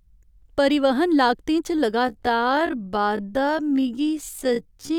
परिवहन लागतें च लगातार बाद्धा मिगी सच्चें